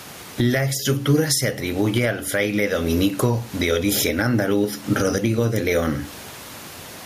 La estructura se atribuye al fraile dominico de origen andaluz Rodrigo de León.